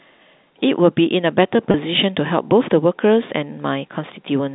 it will be in a better position to help both the workers and my constituents